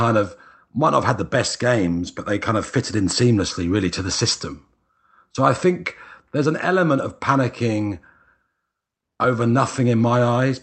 kind of might not have had the best games, but they kind of fitted in seamlessly really to the system. So I think there's an element of panicking over nothing in my eyes